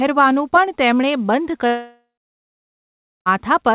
પહેરવાનું પણ તેમણે બંધ માથા પર